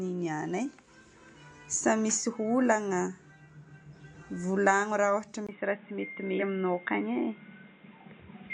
niany e. Sa misy olana? Volagno raha ôhatra ka misy raha tsy metimety aminao, kany e.